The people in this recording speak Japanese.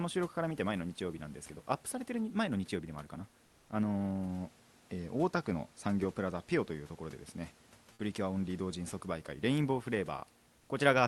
の収録から見て前の日曜日なんですけどアップされてる前の日曜日でもあるかなあのー、えー、大田区の産業プラザピオというところでですねプリキュアオンリー同人即売会レインボーフレーバーこちらがあ